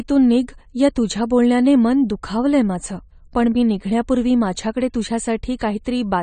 खोलीतून निघ या तुझ्या बोलण्याने मन दुखावलंय माझं, पण मी निघण्यापूर्वी माझ्याकडे तुझ्यासाठी काहीतरी